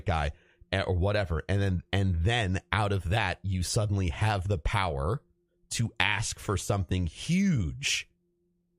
guy, eh, or whatever. And then and then out of that, you suddenly have the power to ask for something huge.